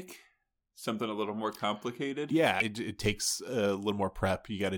something a little more complicated yeah it, it takes a little more prep you got to